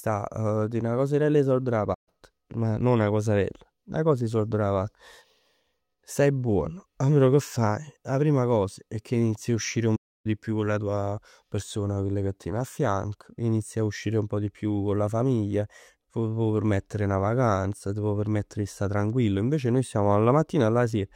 sta, tenè 'na cosarell 'e sord 'a part. Non 'na cosarell, 'na cos 'e sord 'a part. Staje buon. Allora che faje? 'A prima cosa inizi a uscire un di più con la tua persona, chell ca tien affianc. Inizi a uscire un pò di più con la famiglia. T' può permettere 'na vacanza, t' può permettere 'e sta tranquill. Invece noi stiamo dalla mattina alla sera